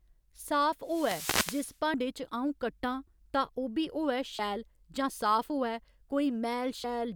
साफ होऐ जिस भांडे च अ'ऊं कट्टां तां ओह् बी होऐ शैल जां साफ होऐ कोई मैल शैल